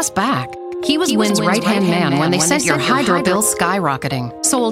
us back. He was Wynne's right hand man when they sent your Hydro bill skyrocketing, sold